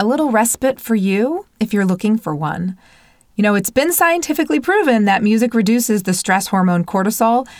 little respite for you if you're looking for one. You know, it's been scientifically proven that music reduces the stress hormone cortisol